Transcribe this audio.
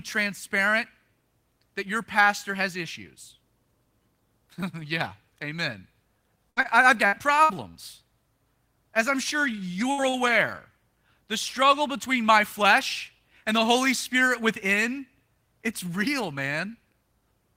transparent that your pastor has issues. yeah, amen. I, I, I've got problems, as I'm sure you're aware the struggle between my flesh and the Holy Spirit within, it's real, man.